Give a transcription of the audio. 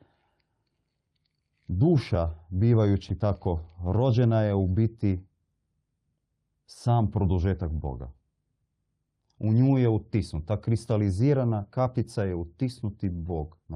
duša bivajući tako rođena je u biti sam produžetak Boga. U nju je utisnut, ta kristalizirana kapljica je utisnuti Bog.